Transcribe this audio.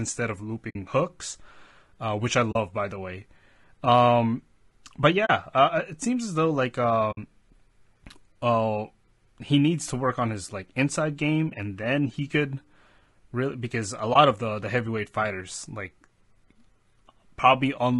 instead of looping hooks, uh, which I love, by the way. Um, but yeah, uh, uh, it seems as though like um, oh, he needs to work on his like inside game, and then he could really because a lot of the the heavyweight fighters like probably on